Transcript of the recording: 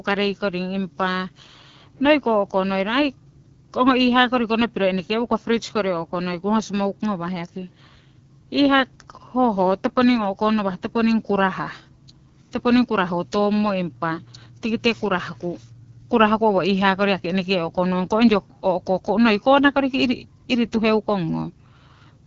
ru'karei koring. Impa noiko o'konoiro aii ongo iihaa koriko nopiro eneke owo koh freeze kori o'konoikung ho smoke ngawah yaki, iihaa hoho toponing o'konowah toponing kurahah. Toponing kurahotommo impa tikite kurahku, kurahku owo iihaa kori yaki eneke o'konong kong onyo noi kona koriki iri, iri tuheu kongo,